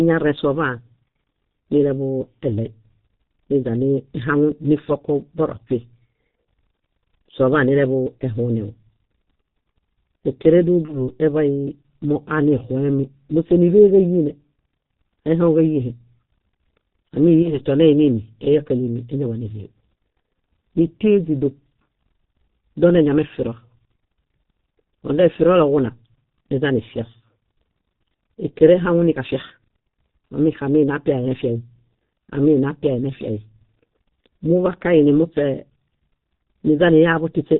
miñarẽsoḃaan nileḃu eɭey niźanihaŋu nifoku boroṗi soḃanileḃuehunewu. Ékereduludulu eḃay moanixuemi, muśe níḃeheġayene, aihaŋuġáyẽhe. Ámiyẽhe toneinini, eyak kálimi eñaḃan néleġu. Itieźidoṗ, doneñamefiro. Odefiroloġuna, naźanisias. Ékeren ehaŋuniġafia: amixamiiniapie nefiai, amiiniapie nefia. Muḃakaini muśe niźaniyaḃu śiśe